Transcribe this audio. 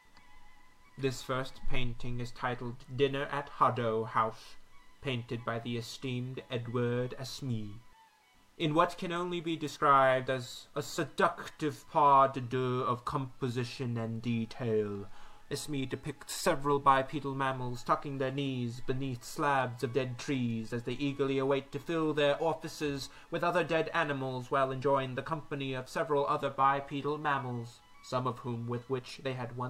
This first painting is titled Dinner at Haddo House, painted by the esteemed Edward Asmee. In what can only be described as a seductive pas de deux of composition and detail, Esme depicts several bipedal mammals tucking their knees beneath slabs of dead trees as they eagerly await to fill their offices with other dead animals while enjoying the company of several other bipedal mammals some of whom with which they had